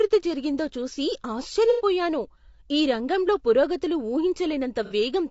జరిగిందో చూసి ఆశ్చర్యపోయాను. ఈ రంగంలో పురోగతులు ఊహించలేనంత వేగంతో